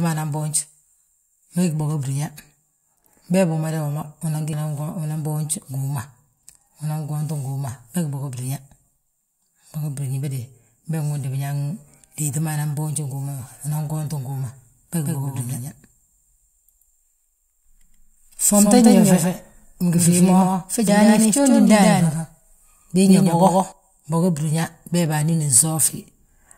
gimanan boonj, we gí bogo briña, bee bi umada woma nan boonj ngú huma, winan goont ngi húma. Bégi bogo briŋa, bogo briŋi be dé, liiti ma nan boonji ndi húma, binan ngoont ngi húma bégi bogo briŋa. Ffomten yo fe ngi fii mo, fe ndaani, fjoondi ndaani fa, binyo, bogo, bogo briña, bee bi anínni nsoofi,